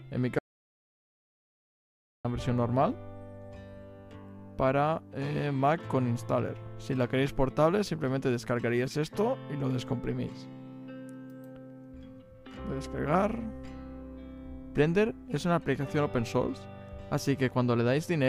En mi caso versión normal, para eh, Mac con installer. Si la queréis portable, simplemente descargaríais esto y lo descomprimís. Voy descargar. Blender es una aplicación open source, así que cuando le dais dinero,